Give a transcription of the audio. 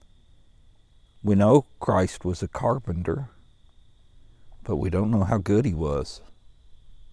we know Christ was a carpenter, but we don't know how good he was.